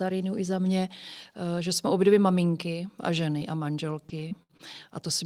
Katarínu i za mě, eh, že jsme obě maminky a ženy a manželky a to si